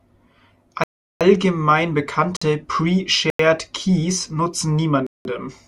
Allgemein bekannte Pre-shared keys nutzen niemandem.